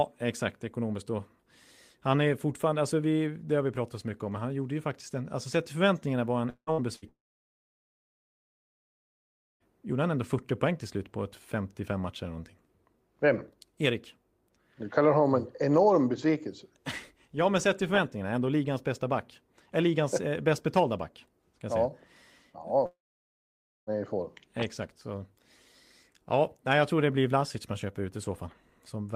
exakt. Ekonomiskt då. Han är fortfarande, alltså vi, det har vi pratat så mycket om, men han gjorde ju faktiskt en, alltså sett till förväntningarna var han enorm gjorde han ändå 40 poäng till slut på ett 55 matcher eller någonting. Vem? Erik. Du kallar honom en enorm besvikelse. Ja, men sett till förväntningarna, ändå ligans bästa back. Eller ligans eh, bäst betalda back. Ska säga. Ja. ja, är i form. Exakt. Så. Ja, nej, jag tror det blir Vlasic man köper ut i så fall. Som